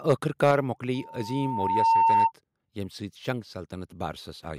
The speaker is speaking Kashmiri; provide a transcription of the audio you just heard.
ٲخٕرکار مو٘كلییہِ عظیم موریا سلطنت، ییمہِ سۭتۍ شٗنگ سلطنت بارسَس آیہِ